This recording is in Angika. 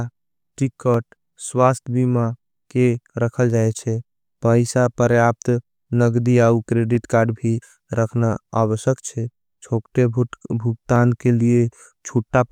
टिकट स्वास्थ। बीमा के रखल जाये छे पैसा परयाप्त नगदी आउ क्रेडिट। कार्ड भी रखना आवसक छे छोक्टे भूक्तान के लिए छुट्टा।